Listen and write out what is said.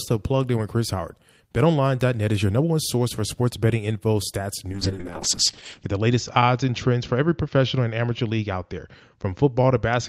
of Plugged In with Chris Howard. BetOnline.net is your number one source for sports betting info, stats, news, and analysis. Get the latest odds and trends for every professional and amateur league out there. From football to basketball